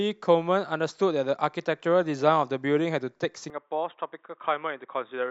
Coleman understood that the architectural design of the building had to take Singapore's tropical climate into consideration